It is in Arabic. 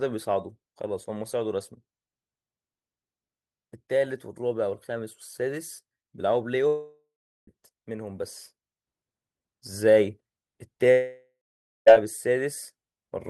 بيصعدوا خلاص هما صعدوا رسمي التالت والرابع والخامس والسادس بيلعبوا بلاي منهم بس ازاي التالت بيلعب السادس والرابع